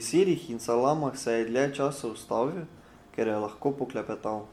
sirih in salamah se je dlje časa ustavil, ker je lahko poklepetal.